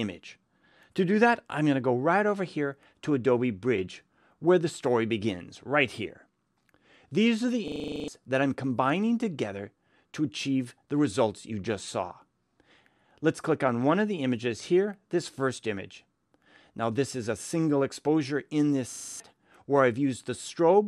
image. To do that, I'm going to go right over here to Adobe Bridge, where the story begins, right here. These are the that I'm combining together to achieve the results you just saw. Let's click on one of the images here, this first image. Now this is a single exposure in this set where I've used the strobe